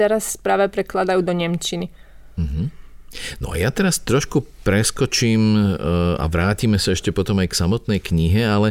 teraz práve prekladajú do Nemčiny. Uh-huh. No a ja teraz trošku preskočím e, a vrátime sa ešte potom aj k samotnej knihe, ale